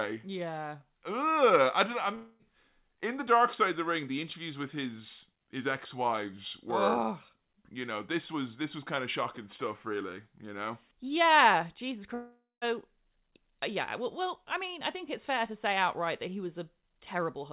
way. Yeah. Ugh, I don't I in the dark side of the ring, the interviews with his his ex-wives were Ugh. you know, this was this was kind of shocking stuff really, you know. Yeah, Jesus So yeah, well, well, I mean, I think it's fair to say outright that he was a terrible